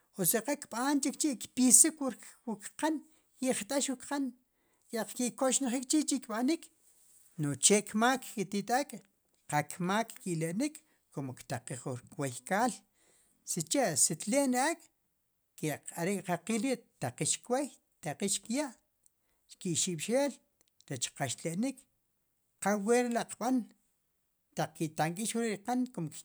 U si qa kb'an chik chi' kpisik wu kqan ki' jt'ax wu kqan eq ki koxnjik che k'chi' xtb'anik nu che kmaak ke ti't ak' qa kmaak ki' lenik como ktaqij wu kway kaal sicha' si tle'n ri ak' ke'q are' qe qiil ri' ttaqix kwoy ttaqix kya' xki'xib'xeel rech qa xle'nik qawen laq' b'an taq ki' tank'ix rwi' kqan como